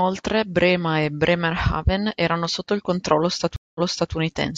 Inoltre, Brema e Bremerhaven erano sotto il controllo statunitense.